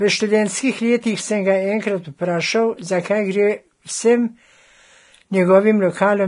V študentskih letih sem ga enkrat vprašal, zakaj gre vsem njegovim lokalom